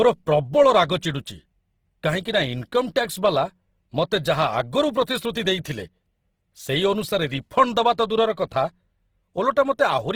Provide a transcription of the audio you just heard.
ମୋର ପ୍ରବଳ ରାଗ ଚିଡ଼ୁଚି, କାହିଁକିନା ଇନ୍‌କମ ଟ୍ୟାକ୍ସ ବାଲା ମତେ ଯାହା ଆଗରୁ ପ୍ରତିଶ୍ରୁତି ଦେଇଥିଲେ, ସେଇ ଅନୁସାରେ ରିଫଣ୍ଡ ଦବା ତ ଦୂରର କଥା ଓଲଟା ମତେ ଆହୁରି